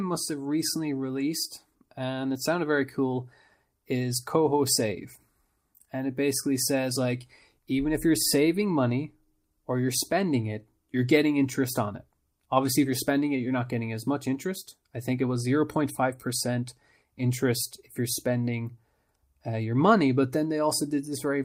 must have recently released, and it sounded very cool, is Koho Save and it basically says like even if you're saving money or you're spending it, you're getting interest on it. Obviously, if you're spending it, you're not getting as much interest. I think it was 0.5% interest if you're spending uh, your money. But then they also did this very,